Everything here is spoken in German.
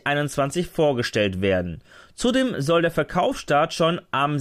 2021 vorgestellt werden. Zudem soll der Verkaufsstart schon am